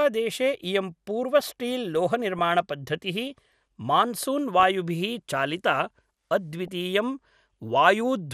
इयं पूर्वस्टील्लोहनिर्माणपद्धतिः मान्सून् वायुभिः चालिता, अद्वितीयं वायूध्मानं